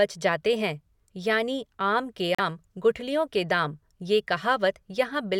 बच जाते है यानि आम के आम, गुठलियों के दाम, ये कहावत यहाँ